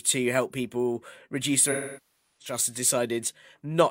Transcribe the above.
to help people reduce their Truss has decided not